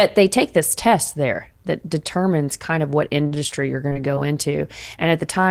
but they take this test there that determines kind of what industry you're going to go into. And at the time,